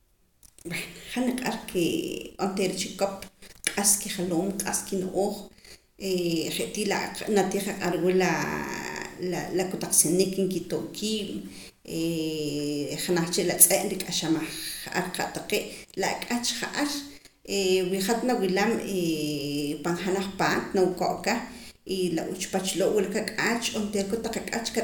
han niq'ar ke onteera chikop q'as kijaloom q'as kino'ooj je' naak qaq'aram wula la la kotaq sinik nkitoo' kiib' janaj cha re' la tz'e' nrik'axamaj ja'ar qa' taqee' la ak'ach ja'ar wi hat nawilam pan janaj paat hat nawuko' aka y la uchpach loo' wula kak'aach onteera kotaq ak'ah